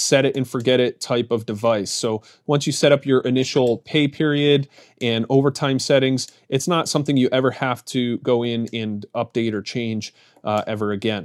set it and forget it type of device. So once you set up your initial pay period and overtime settings. It's not something you ever have to go in and update or change uh, ever again.